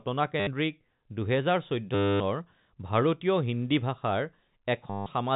ঘটনাকেন্দ্ৰিক ২০১৪ চনৰ ভাৰতীয় হিন্দী ভাষাৰ এখন